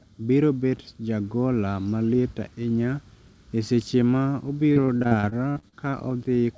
biro bet jagola maliet ahinya e seche ma obiro dar ka odhi